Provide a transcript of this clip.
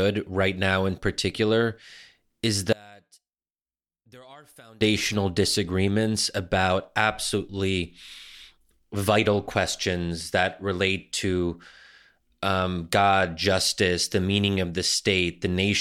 good right now, in particular, is that there are foundational disagreements about absolutely vital questions that relate to um, God, justice, the meaning of the state, the nation